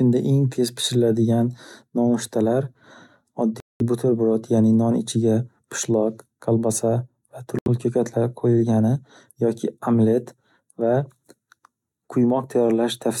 kunda eng tez pishiriladigan nonushtalar oddiy buterbrod, yaʼni non ichiga pishloq, kolbasa va turli xil ko'katlar qo'yilgani, yoki amlet va quymoq tayyorlash tavsiya